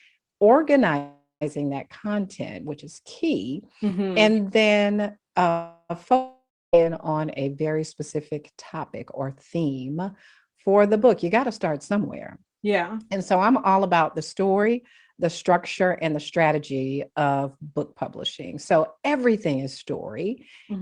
organizing that content, which is key, mm-hmm. and then uh, focusing in on a very specific topic or theme for the book. You got to start somewhere. Yeah. And so I'm all about the story, the structure and the strategy of book publishing. So everything is story. Mm-hmm.